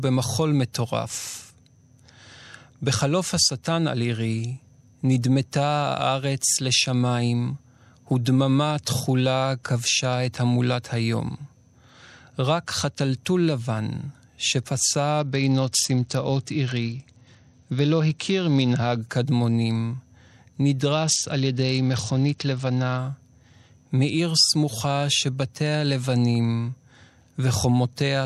במחול מטורף. בחלוף השטן על עירי, נדמתה הארץ לשמיים, ודממה תכולה כבשה את המולת היום. רק חתלתול לבן, שפסע בינות סמטאות עירי, ולא הכיר מנהג קדמונים, נדרס על ידי מכונית לבנה, מעיר סמוכה שבתיה לבנים וחומותיה